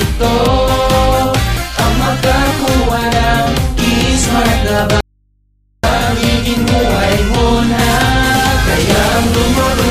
nito Ang makakuha ng Ismart na ba magiging buhay mo na Kaya ang rumor,